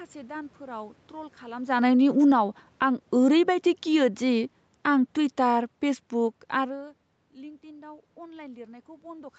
दानफोराव ट्र'ल खालामजानायनि उनाव आं ओरैबादि गियो दि आं टुइटार, फेसबुक आरो लिंकडइनआव अनलाइन लिरनायखौ बन्द